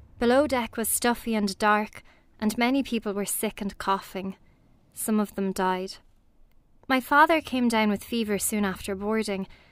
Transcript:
Below deck was stuffy and dark, and many people were sick and coughing. Some of them died. My father came down with fever soon after boarding,